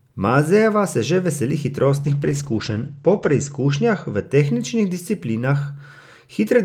Mazejeva se že veseli hitrostnih preizkušenj, po preizkušnjah v tehničnih disciplinah: "Hitre